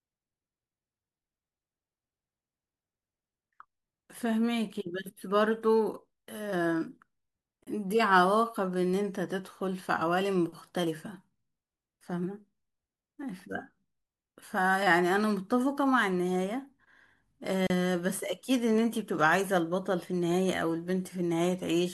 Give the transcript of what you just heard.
فهماكي بس برضو آه دي عواقب ان انت تدخل في عوالم مختلفه فاهمه ف- فيعني انا متفقه مع النهايه آه بس اكيد ان انتي بتبقى عايزة البطل في النهاية او البنت في النهاية تعيش